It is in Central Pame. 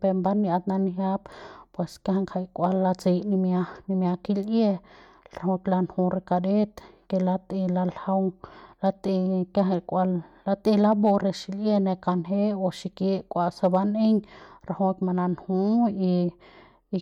pep bania'at bananjiap pues kiajai ngjai kua latseiñ nimia nimia kil'ie rajuik lanju re kadet ke latei laljaung lat'ei kiajai kua laeti lambu re xil'ie ne kanje o xiki kua se ban'eiñ rajuik mananju y